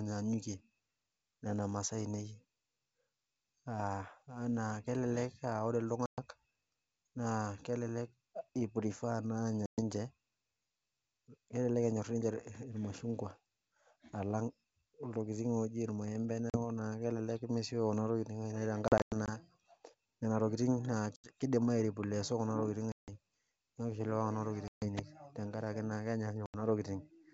nanyanyikie nona masaaa ainei kelelek enyor ninche irmashungwa alang irmashungwa neaku nona tokitin na kidim tenkaraki ketii likae tungani